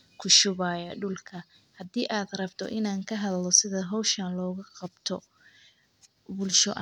ku shubaya dhulka. Haddii aad rabto inaan kahal lo sida hawshaan looga qabto bulsho